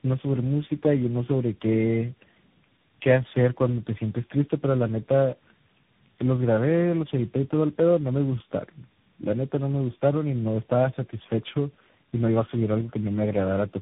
uno sobre música y uno sobre qué, qué hacer cuando te sientes triste, pero la neta los grabé, los edité y todo el pedo, no me gustaron la neta no me gustaron y no estaba satisfecho y no iba a subir algo que no me agradara